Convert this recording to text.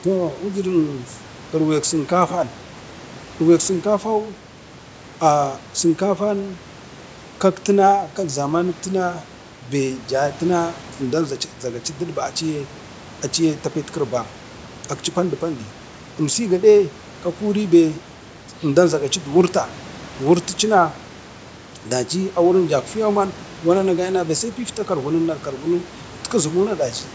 Toh wujurun irwek sinkafan, irwek sinkafan sinkafan kak zamanik tina be əmdan zagaji duɗba aciye tapet kiri bam akci pandi pandi imsi gaɗe ka kuribe əmdau zagaci du wurta, giwirtici na daci aurin jakfu yauman wananagaim sai pifta kargunun na itki jumuna daci